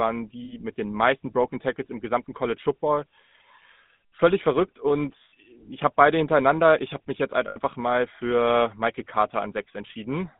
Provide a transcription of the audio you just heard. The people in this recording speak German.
waren die den meisten Broken Tackles im gesamten College Football. Völlig verrückt und ich habe beide hintereinander. Ich habe mich jetzt halt einfach mal für Michael Carter an 6 entschieden.